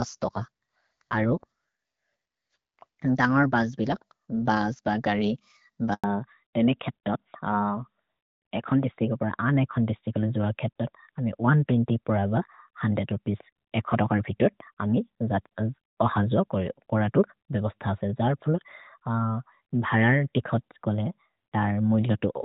दस् तोक। अरो दन्गर् बज् बिलक् बज् ब गरि ब तेने खेतोत् एखोन्तिस्ति गोपर अनेखोन्तिस्ति गोल जोअ खेतोत् अमे एक् सो बिस् पोर ब एक् सो रुपिस् एखोत् अकर् वितोत् अमे अहजुअ कोरतुर् बेबस्त असे। अमर् सितित् फरु हुर जिबुर् बेतेरि ब तेने खेतोत् एखोन्तिस्ति गोल